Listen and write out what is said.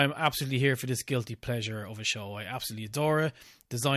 I'm absolutely here for this guilty pleasure of a show. I absolutely adore it. Designer